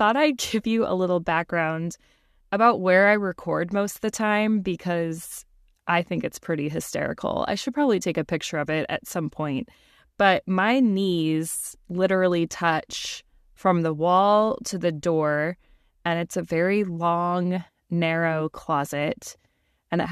thought I'd give you a little background about where I record most of the time because I think it's pretty hysterical. I should probably take a picture of it at some point. But my knees literally touch from the wall to the door, and it's a very long, narrow closet and it